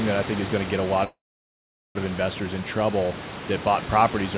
that I think is going to get a lot of investors in trouble that bought properties